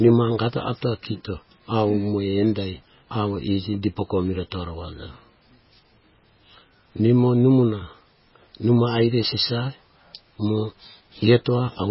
nimo angato atoa kito imo endai awo iji dipori miretoa ro aja, nimo nimoha nimo aire sisae atoa imo ietoa